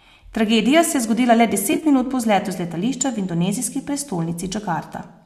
Tragedija se je zgodila le deset minut po vzletu z letališča v indonezijski prestolnici Džakarta.